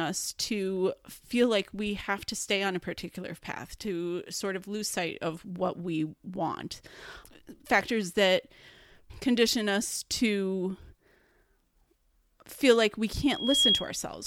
us to feel like we have to stay on a particular path, to sort of lose sight of what we want. Factors that condition us to feel like we can't listen to ourselves